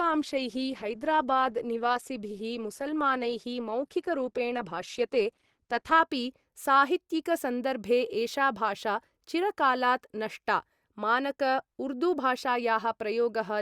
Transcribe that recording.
अधिकांशैः हैदराबाद् निवासिभिः मुसलमानैः मौखिकरूपेण भाष्यते तथापि साहित्यिक सन्दर्भे एषा भाषा चिरकालात् नष्टा, मानक उर्दू भाषायाः प्रयोगः